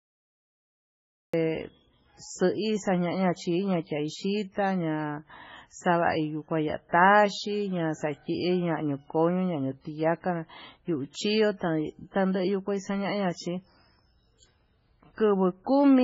kué xoi xañaña chiña'a yuu xhita ña'a xavaí yukuaña taxhiña xakeña ñukoño na'a ñuu tiyaka yuu chio kuain tañeñu xa'a tañaña chi kovuu kumi